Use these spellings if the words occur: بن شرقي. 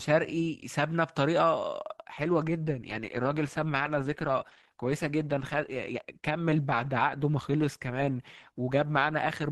شرقي سابنا بطريقة حلوة جدا يعني الراجل ساب معانا ذكرى كويسة جدا خد... يع- كمل بعد عقده ما خلص كمان وجاب معانا آخر